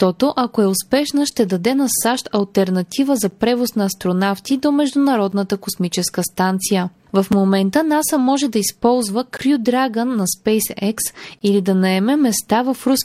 защото ако е успешна, ще даде на САЩ альтернатива за превоз на астронавти до Международната космическа станция. В момента НАСА може да използва Crew Dragon на SpaceX или да наеме места в